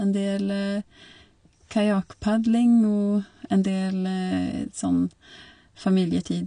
En del kajakpadling og en del sånn familietid.